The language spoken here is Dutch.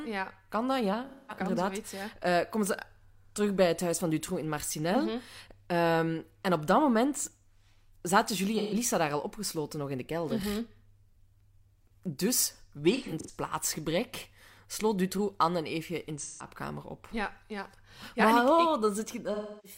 Ja. Kan dat? Ja, inderdaad. Eh, komen ze terug bij het huis van Dutroux in Marcinel. Mhm. Ehm, en op dat moment zaten Julie Melissa daar al opgesloten nog in de kelder. Mhm. Dus wegens plaatsgebrek sloot Dutroux Anne en Eefje in de slaapkamer op. Ja, ja. ja maar oh, dan zit je daar